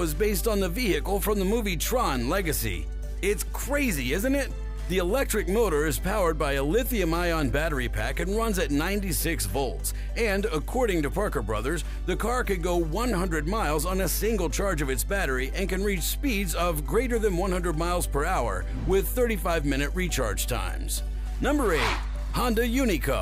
was based on the vehicle from the movie Tron Legacy. It's crazy, isn't it? The electric motor is powered by a lithium ion battery pack and runs at 96 volts. And according to Parker Brothers, the car could go 100 miles on a single charge of its battery and can reach speeds of greater than 100 miles per hour with 35 minute recharge times. Number 8. Honda Unicub